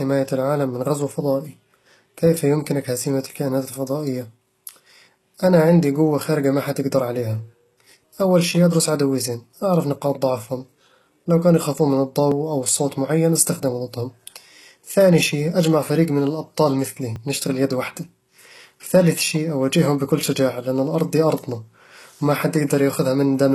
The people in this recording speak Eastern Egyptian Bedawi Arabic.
حماية العالم من غزو فضائي. كيف يمكنك هزيمة الكائنات الفضائية؟ أنا عندي قوة خارقة ما حد يقدر عليها أول شيء أدرس عدوّي زين، أعرف نقاط ضعفهم، لو كانوا يخافون من الضوء أو صوت معين، أستخدمه ضدهم ثاني شي، أجمع فريق من الأبطال مثلي، نشتغل يد وحدة وثالث شي أواجههم بكل شجاعة، لأن الأرض دي أرضنا، وما في حد يقدر ياخذها منا دامنا